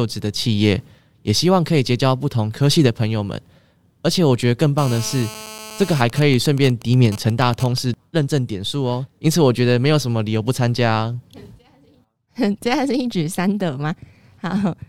职的企业，也希望可以结交不同科系的朋友们。而且我觉得更棒的是，这个还可以顺便抵免成大通识认证点数哦。因此我觉得没有什么理由不参加。这还是一举三得吗？好，